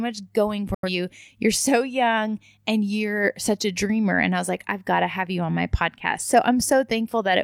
much going for you. You're so young and you're such a dreamer. And I was like, I've got to have you on my podcast. So I'm so thankful that it